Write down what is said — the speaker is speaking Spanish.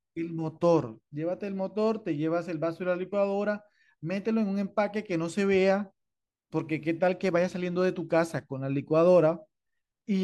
el motor, llévate el motor, te llevas el vaso de la licuadora, mételo en un empaque que no se vea, porque qué tal que vaya saliendo de tu casa con la licuadora y